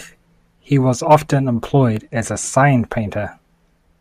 he was often employed as a sign painter.